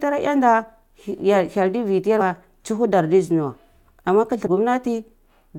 tara ehnda hyel ta vi tiyar weh toshu dar ta zinda weh ama kathar gomnati